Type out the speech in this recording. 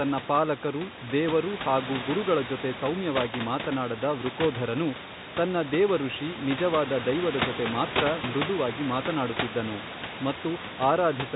ತನ್ನ ಪಾಲಕರು, ದೇವರು ಹಾಗೂ ಗುರುಗಳ ಜೊತೆ ಸೌಮ್ಯವಾಗಿ ಮಾತನಾಡದ ವೃಕೋಧರನು ತನ್ನ ದೇವ ರುಷಿ, ನಿಜವಾದ ದೈವದ ಜೊತೆ ಮಾತ್ರ ಮೃದುವಾಗಿ ಮಾತನಾಡುತ್ತಿದ್ದನು ಮತ್ತು ಆರಾಧಿಸಲು